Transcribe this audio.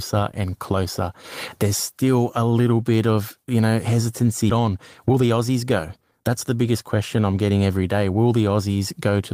and closer. There's still a little bit of, you know, hesitancy. on? Will the Aussies go? That's the biggest question I'm getting every day. Will the Aussies go to